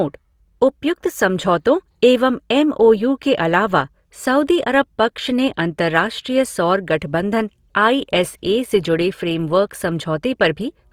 note उपयुक्त समझौतों एवं एम ओ यू के अलावा सऊदी अरब पक्ष ने अंतर्राष्ट्रीय सौर गठबंधन आई एस ए से जुड़े फ़्रेमवर्क समझौते पर भी